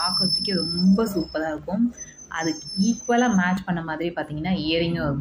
பார்க்குறதுக்கே ரொம்ப சூப்பராக இருக்கும் அதுக்கு ஈக்குவலாக மேட்ச் பண்ண மாதிரி பார்த்தீங்கன்னா இயரிங்கும்